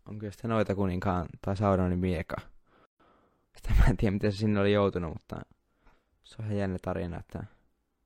on kyllä sitten noita kuninkaan tai Sauronin mieka. Sitä mä en tiedä, miten se sinne oli joutunut, mutta se on ihan jännä tarina, että